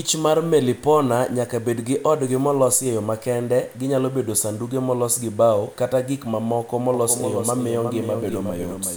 mar melipona nyaka bed gi odgi molos e yo makende ginyalo bedo sanduge molos gi bao kata gik mamoko molos e yo ma miyo ngima bedo mayot.